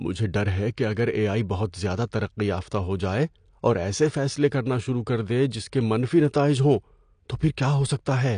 مجھے ڈر ہے کہ اگر اے آئی بہت زیادہ ترقی یافتہ ہو جائے اور ایسے فیصلے کرنا شروع کر دے جس کے منفی نتائج ہوں تو پھر کیا ہو سکتا ہے۔